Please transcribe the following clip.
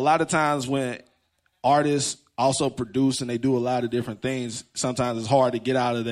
lot of times when artists also produce and they do a lot of different things, sometimes it's hard to get out of